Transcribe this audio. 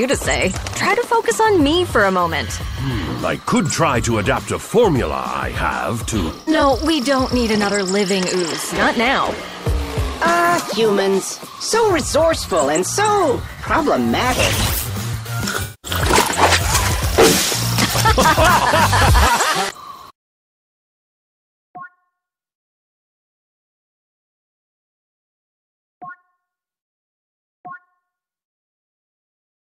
to say. Try to focus on me for a moment. Hmm, I could try to adapt a formula I have to. No, we don't need another living ooze. Not now. Ah, humans. So resourceful and so problematic.